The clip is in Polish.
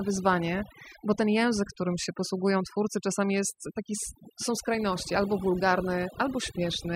wyzwanie, bo ten język, którym się posługują twórcy, czasami jest taki, są skrajności, albo wulgarny, albo śmieszny,